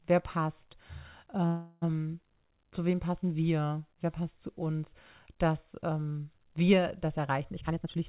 wer passt, ähm, zu wem passen wir, wer passt zu uns, dass ähm, wir das erreichen. Ich kann jetzt natürlich